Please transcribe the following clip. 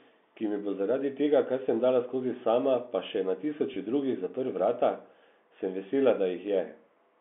ki mi bo zaradi tega, kar sem dala skozi sama, pa še na tisoče drugih, zaprl vrata, sem vesela, da jih je.